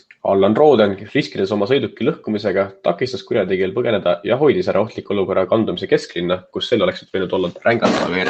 Allan Rooden, riskides oma sõiduki lõhkumisega, takistas kurjategijal põgeneda ja hoidis ära ohtliku olukorra kandumise kesklinna, kus sel oleksid võinud olla rängad tagajärjed.